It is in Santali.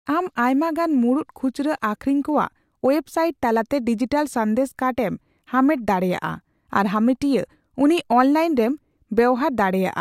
ᱟᱢ ᱟᱭᱢᱟᱜᱟᱱ ᱢᱩᱬᱩᱫ ᱠᱷᱩᱪᱨᱟᱹ ᱟᱠᱷᱨᱤᱧ ᱠᱚᱣᱟᱜ ᱳᱭᱮᱵᱥᱟᱭᱤᱴ ᱛᱟᱞᱟᱛᱮ ᱰᱤᱡᱤᱴᱟᱞ ᱥᱟᱸᱫᱮᱥ ᱠᱟᱨᱰ ᱮᱢ ᱦᱟᱢᱮᱴ ᱫᱟᱲᱮᱭᱟᱜᱼᱟ, ᱟᱨ ᱦᱟᱢᱮᱴᱤᱭᱟᱹ ᱩᱱᱤ ᱚᱱᱞᱟᱭᱤᱱ ᱨᱮᱢ ᱵᱮᱶᱦᱟᱨ ᱫᱟᱲᱮᱭᱟᱜᱼᱟ